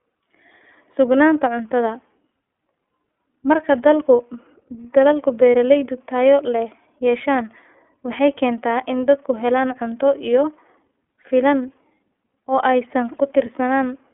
Sugnaanta cuntada. Marka dalku dalalku beereleydu taayo leh yeesheen, waxay keentaa in dadku helaan cunto iyo filan oo ay san ku tiirsanaan